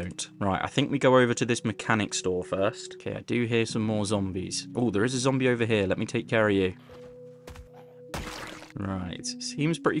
don't. Right, I think we go over to this mechanic store first. Okay, I do hear some more zombies. Oh, there is a zombie over here. Let me take care of you. Right, seems pretty